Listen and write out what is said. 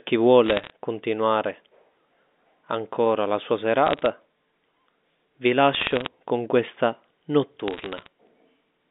chi vuole continuare ancora la sua serata, vi lascio con questa notturna